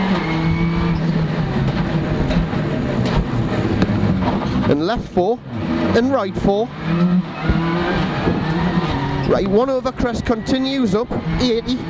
And left four, and right four. Right, one over crest continues up, 80.